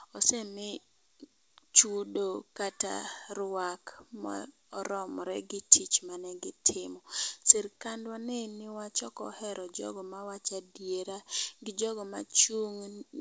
osemii chudo kata rwak maoromore gi tich mane gitimo. sirikandwa ni newachokohero jogo mawacho adiera gi jogo machung